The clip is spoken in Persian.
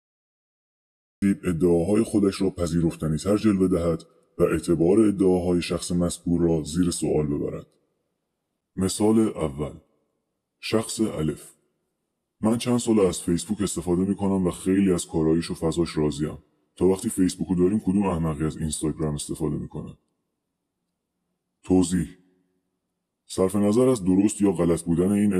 ترتیب ادعاهای خودش را پذیرفتنی تر جلوه دهد و اعتبار ادعاهای شخص مذکور را زیر سوال ببرد مثال اول شخص الف من چند سال از فیسبوک استفاده میکنم و خیلی از کارایش و فضاش راضیم تا وقتی فیسبوک داریم کدوم احمقی از اینستاگرام استفاده میکنه توضیح صرف نظر از درست یا غلط بودن این